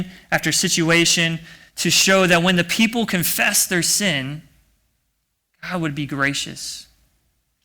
after situation to show that when the people confess their sin, God would be gracious.